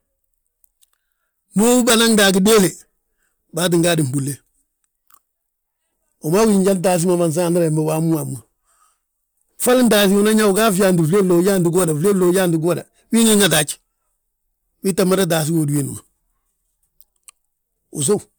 Mo ndi banaŋde a gibooli baa tti gaade mbúlle, wi ma wi gí njan taasí ma bânsaantina bembe wamu wamu. Ffalin taasí ugaf yaa, unan yaanti giwoda, flee flee uga yaanti giwoda, win wi nŋata haj. Wii tta mada taasí hódi wiindi ma, usów,